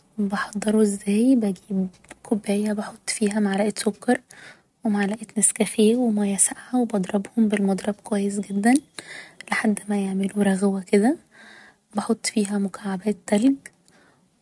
بحضره ازاي بجيب كوباية بحط فيها معلقة سكر و معلقة نسكافيه و مياه ساقعة و بضربهم بالمضرب كويس جدا لحد ما يعملوا رغوة كده بحط فيها مكعبات تلج